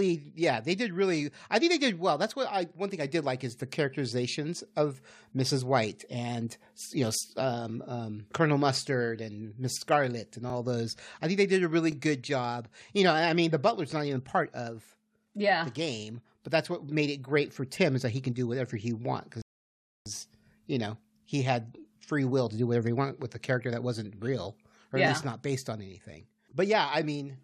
yeah, they did really. I think they did well. That's what I. One thing I did like is the characterizations of Mrs. White and you know um, um, Colonel Mustard and Miss Scarlet and all those. I think they did a really good job. You know, I mean, the butler's not even part of yeah the game, but that's what made it great for Tim is that he can do whatever he wants because you know he had free will to do whatever he wanted with a character that wasn't real or yeah. at least not based on anything. But yeah, I mean,